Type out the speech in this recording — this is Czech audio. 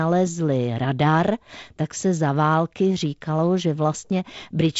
vynalezli radar, tak se za války říkalo, že vlastně britští